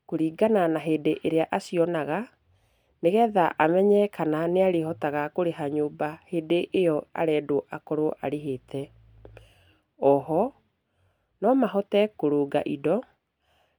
kũringana na hĩndĩ ĩrĩa acionaga, nĩgetha amenye kana nĩarĩhotaga kũrĩha nyũmba hĩndĩ ĩyo arendwo akorwo arĩhĩte. Oho, nomahote kũrũnga indo,